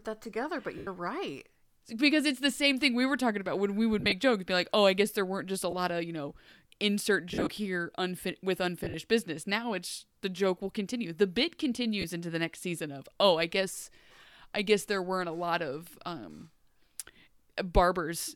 that together, but you're right because it's the same thing we were talking about when we would make jokes be like oh i guess there weren't just a lot of you know insert joke here unfin- with unfinished business. Now it's the joke will continue. The bit continues into the next season of, oh, I guess I guess there weren't a lot of um, barbers